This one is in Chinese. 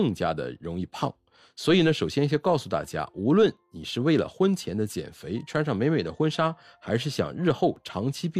更加的容易胖。所以呢，首先先告诉大家，无论你是为了婚前的减肥，穿上美美的婚纱，还是想日后长期变